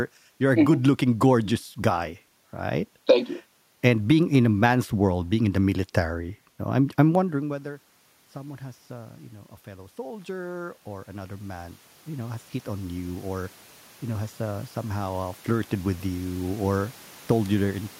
you're a mm. good looking, gorgeous guy, right? Thank you. And being in a man's world, being in the military, you know, I'm, I'm wondering whether someone has, uh, you know, a fellow soldier or another man, you know, has hit on you or, you know, has uh, somehow uh, flirted with you or told you their